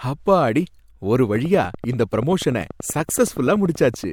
ஹப்பாடி! ஒரு வழியா இந்த ப்ரமோஷன சக்ஸஸ்ஃபுல்லா முடிச்சாச்சு